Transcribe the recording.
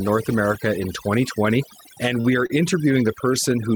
North America in 2020, and we are interviewing the person who